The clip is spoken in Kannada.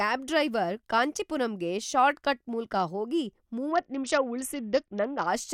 ಕ್ಯಾಬ್ ಡ್ರೈವರ್ ಕಾಂಚೀಪುರಂಗೆ ಶಾರ್ಟ್ ಕಟ್ ಮೂಲ್ಕ ಹೋಗಿ ಮೂವತ್ತು ನಿಮಿಷ ಉಳಿಸಿದ್ದಕ್ ನಂಗ್ ಆಶ್ಚರ್ಯ